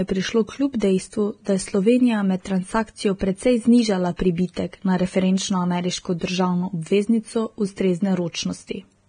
je prišlo kljub dejstvu, da je Slovenija med transakcijo precej znižala pribitek na referenčno ameriško državno obveznico ustrezne ročnosti.